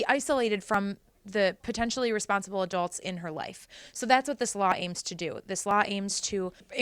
isolated from the potentially responsible adults in her life. So that's what this law aims to do. This law aims to